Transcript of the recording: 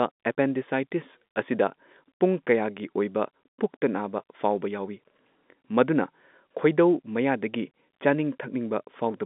Appendicitis ꯑꯁꯤꯗ ꯄꯨꯡ ꯀꯌꯥꯒꯤ ꯑꯣꯢꯕ ꯄꯨꯛꯇ ꯅꯥꯕ ꯐꯥꯎꯕ ꯌꯥꯎꯋꯤ꯫ ꯃꯗꯨꯅ ꯈꯣꯢꯗꯧ ꯃꯌꯥꯗꯒꯤ ꯆꯥꯅꯤꯡ ꯊꯛꯅꯤꯡꯕ ꯐꯥꯎꯗꯕ,